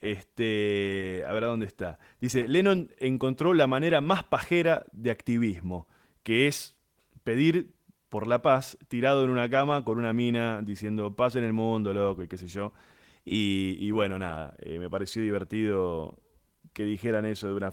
este, a ver dónde está. Dice, Lennon encontró la manera más pajera de activismo, que es pedir por la paz, tirado en una cama con una mina diciendo paz en el mundo, loco, y qué sé yo. Y, bueno, nada, eh, me pareció divertido que dijeran eso de una